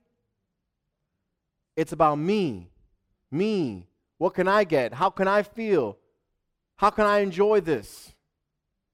It's about me, me. What can I get? How can I feel? How can I enjoy this?